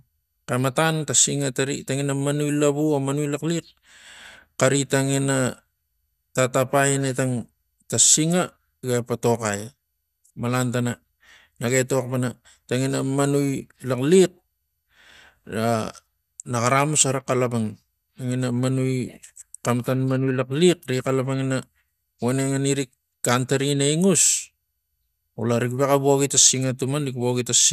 tarai tangina manui lavu or manui laxliax xaritang ina tatapai ina tang ta singa ga epatoxai malantana a nak etok pana tangina manui laxliaxah naxara axamus xara xalapang ngina a manui matan manui laxliax riga xalapang ina vonen gani gan tari in a egus xularig veka vogi tang singa tuman rig sogi tang